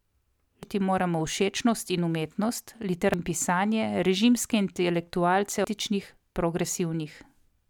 Ločiti moramo všečnost in umetnost, literaturo in pisanje, režimske intelektualce kritičnih, progresivnih.